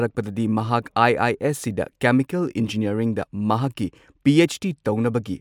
ꯇꯥꯔꯛꯄꯗꯗꯤ, ꯃꯍꯥꯛ I I S ꯁꯤꯗ chemical ꯏꯟꯖꯤꯅꯤꯌꯔꯤꯡꯗ ꯃꯍꯥꯛꯀꯤ ꯄꯤ ꯑꯩꯆ ꯗꯤ ꯇꯧꯅꯕꯒꯤ